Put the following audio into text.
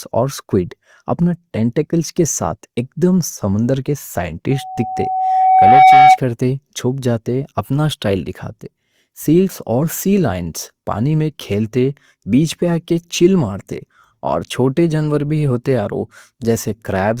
اور سکویڈ اپنا ٹینٹیکلز کے ساتھ اگدھم سمندر کے سائنٹِسٹ دکھتے، کلر چینج کرتے، چھپ جاتے، اپنا سٹائل دکھاتے۔ سیلز اور سی لائنز پانی میں کھیلتے، بیچ پہ آکے چِل مارتے۔ اور چھوٹے جانور بھی ہوتے آرو، جیسے کریبز